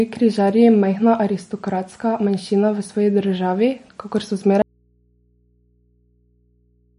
križarji majhna aristokratska manjšina v svoji državi, kakor so zmeraj